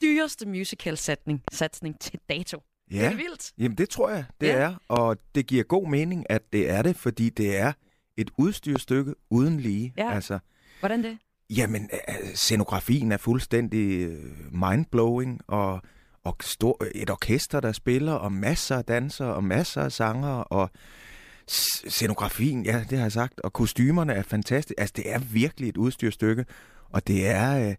dyreste musical-satsning satsning til dato. Ja, det er vildt? Jamen det tror jeg, det ja. er. Og det giver god mening, at det er det, fordi det er et udstyrstykke uden lige. Ja. Altså, Hvordan det? Jamen, scenografien er fuldstændig øh, mindblowing, og, og stor, et orkester, der spiller, og masser af dansere, og masser af sanger, og scenografien, ja, det har jeg sagt, og kostymerne er fantastiske. Altså, det er virkelig et udstyrstykke, og det er... Øh,